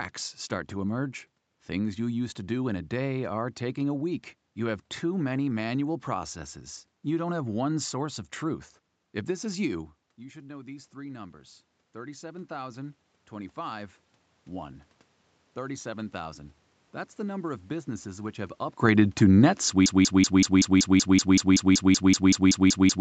cracks start to emerge. Things you used to do in a day are taking a week. You have too many manual processes. You don't have one source of truth. If this is you, you should know these three numbers 37,000, 25, 1. 37,000. That's the number of businesses which have upgraded to NetSuite